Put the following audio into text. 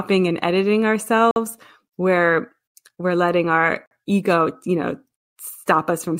and editing ourselves, we're we're letting our ego, you know, stop us from